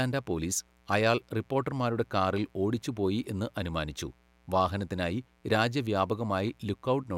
police അയാൾ റിപ്പോർട്ടർമാരുടെ കാറിൽ ഓടിച്ചുപോയി എന്ന് അനുമാനിച്ചു, വാഹനത്തിനായി രാജ്യവ്യാപകമായി 'ലുക്ക് ഔട്ട്'